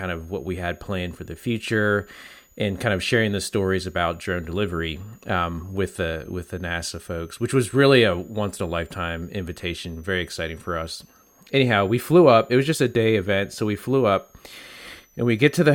kind of what we had planned for the future, and kind of sharing the stories about drone delivery um, with the with the NASA folks, which was really a once in a lifetime invitation. Very exciting for us. Anyhow, we flew up. It was just a day event, so we flew up and we get to the